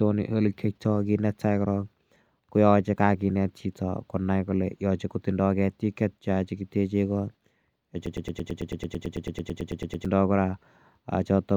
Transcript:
ole kiyaitai kiit ne tai korok ko yache kakinet chito konai kole yache kotindai ketik che tia che kiteche kot, yache kotindai chotok